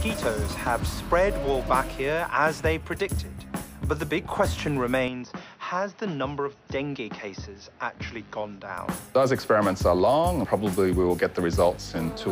mosquitoes have spread Wolbachia as they predicted. But the big question remains, has the number of dengue cases actually gone down? Those experiments are long. Probably we will get the results in two